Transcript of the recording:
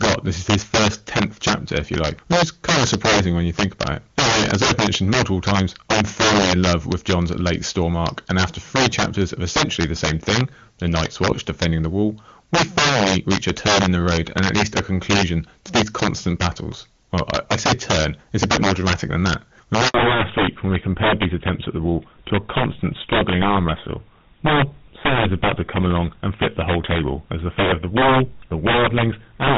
got. This is his first 10th chapter, if you like, which is kind of surprising when you think about it. Anyway, as I've mentioned multiple times, I'm firmly in love with Jon's late storm arc, and after three chapters of essentially the same thing, the Night's Watch defending the wall, we finally reach a turn in the road and at least a conclusion to these constant battles. Well, I, I say turn, it's a bit more dramatic than that. Remember last week when we compared these attempts at the wall to a constant struggling arm wrestle? Well, someone is about to come along and flip the whole table, as the fate of the Wall, the Wildlings, and the